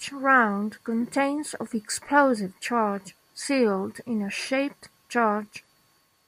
round contains of explosive charge sealed in a shaped-charge